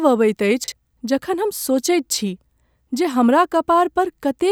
अबैत अछि जखन हम सोचैत छी जे हमरा कपार पर कतेक